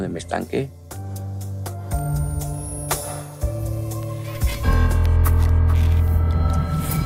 me estanqué.